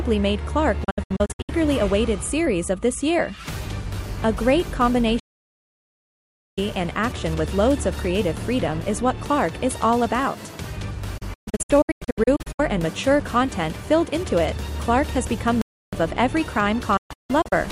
made Clark one of the most eagerly awaited series of this year. A great combination and action with loads of creative freedom is what Clark is all about. With a story to rue for and mature content filled into it, Clark has become the of every crime content lover.